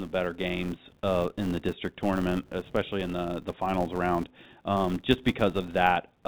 the better games uh, in the district tournament, especially in the the finals round, um, just because of that